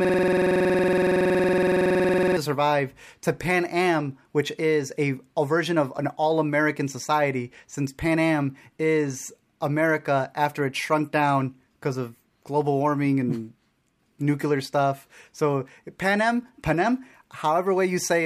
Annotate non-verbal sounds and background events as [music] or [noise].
Roman to survive to Pan Am, which is a, a version of an all American society, since Pan Am is America after it shrunk down because of global warming and [laughs] nuclear stuff. So Pan Am, Pan Am, however way you say